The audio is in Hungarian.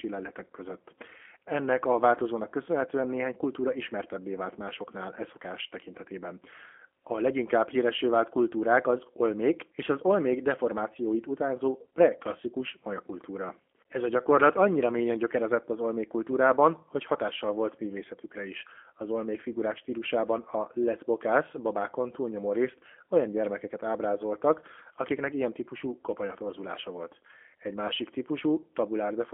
leletek között. Ennek a változónak köszönhetően néhány kultúra ismertebbé vált másoknál e szokás tekintetében. A leginkább híressé vált kultúrák az olmék és az olmék deformációit utánzó preklasszikus kultúra. Ez a gyakorlat annyira mélyen gyökerezett az olmék kultúrában, hogy hatással volt művészetükre is. Az olmék figurák stílusában a leszbokász babákon túlnyomó részt olyan gyermekeket ábrázoltak, akiknek ilyen típusú kopanyatorzulása volt. Egy másik típusú tabulár